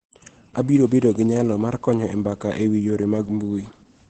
Abiro bedo gi nyalo mar konyo e mbaka e wi yore mag mbui